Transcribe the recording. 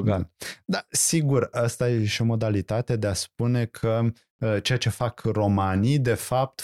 Da, da sigur, asta e și o modalitate de a spune că uh, ceea ce fac romanii, de fapt,